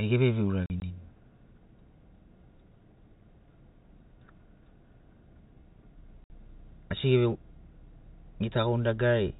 e geve veuravinini. Asi geve gitagauni. dagarari